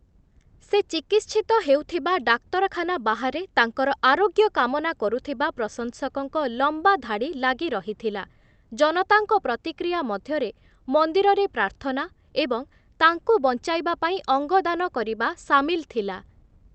ସେ ଚିକିତ୍ସିତ ହେଉଥିବା ଡାକ୍ତରଖାନା ବାହାରେ ତାଙ୍କର ଆରୋଗ୍ୟ କାମନା କରୁଥିବା ପ୍ରଶଂସକଙ୍କ ଲମ୍ବା ଧାଡ଼ି ଲାଗିରହିଥିଲା, ଜନତାଙ୍କ ପ୍ରତିକ୍ରିୟା ମଧ୍ୟରେ ମନ୍ଦିରରେ ପ୍ରାର୍ଥନା ଏବଂ ତାଙ୍କୁ ବଞ୍ଚାଇବା ପାଇଁ ଅଙ୍ଗଦାନ କରିବା ସାମିଲ ଥିଲା ।